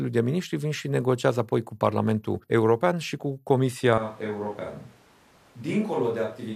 de Ministri vin și negociază apoi cu Parlamentul European și cu Comisia Europeană. Dincolo de activitatea